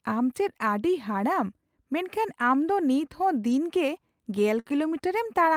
ᱟᱢ ᱪᱮᱫ ᱟᱹᱰᱤ ᱦᱟᱲᱟᱢ ᱢᱮᱱᱠᱷᱟᱱ ᱟᱢ ᱫᱚ ᱱᱤᱛᱦᱚᱸ ᱫᱤᱱᱜᱮ ᱑᱐ ᱠᱤᱞᱳᱢᱤᱴᱟᱨᱼᱮᱢ